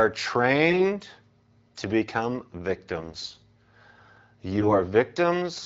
trained to become victims. You are victims